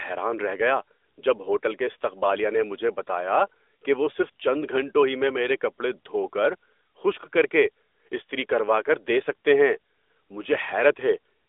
حیران رہ گیا جب ہوٹل کے استقبالیہ نے مجھے بتایا کہ وہ صرف چند گھنٹوں ہی میں میرے کپڑے دھو کر، خشک کر کے استری کر وال دے سکتے ہیں۔ مجھے حیرت ہے